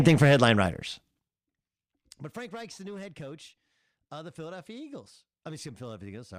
thing for headline writers. But Frank Reich's the new head coach of the Philadelphia Eagles. I mean, Philadelphia Eagles.